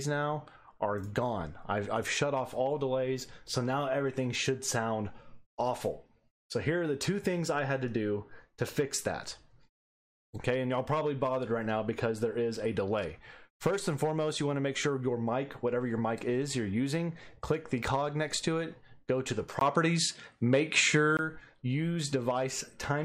now are gone. I've, I've shut off all delays. So now everything should sound awful. So here are the two things I had to do to fix that. Okay, and y'all probably bothered right now because there is a delay. First and foremost, you want to make sure your mic, whatever your mic is you're using, click the cog next to it, go to the properties, make sure use device